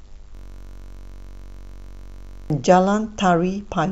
and Jalan Tari Payong